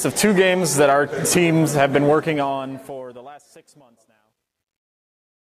of two games that our teams have been working on for the last six months now.